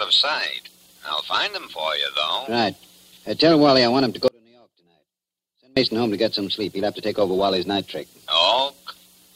of sight. I'll find him for you, though. Right. Uh, tell Wally I want him to go Mason home to get some sleep. He'll have to take over Wally's night trick.